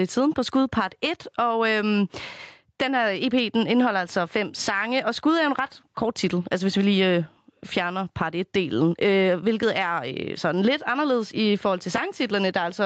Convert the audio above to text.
lidt siden på Skud Part 1, og øh, den her EP, den indeholder altså fem sange, og Skud er en ret kort titel, altså hvis vi lige øh, fjerner part 1-delen, øh, hvilket er øh, sådan lidt anderledes i forhold til sangtitlerne, der altså